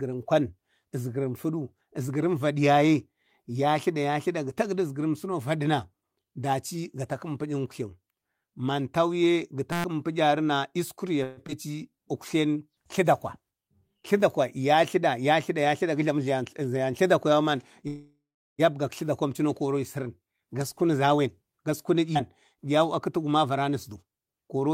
əsgərən kwan, asgəran fuɗu, asgərən vadi yaye, ya tlaɗa tlada ya tlada. Gə tagəɗu əsgərəm suno vaɗi na dachi ga takami pə'yən uktlew. Mantauye gə takəmi pə'yarina iskur ya pechi uktlen tlədakwa. tladakwa, tlada ya tlada u jlamu za zayan tladakwa yauman yak bakə tludakwam chuno i sərən gaskuni zawan gaskuni diyan diyau akiti guma avara əsdu. koro